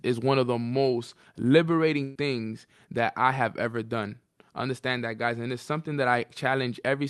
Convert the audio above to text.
is one of the most liberating things that I have ever done. Understand that, guys. And it's something that I challenge every